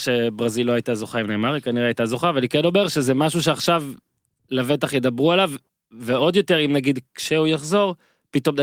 שברזיל לא הייתה זוכה עם נאמר, היא כנראה הייתה זוכה, אבל היא כן אומר שזה משהו שעכשיו לבטח ידברו עליו, ועוד יותר אם נגיד כשהוא יחזור, פתאום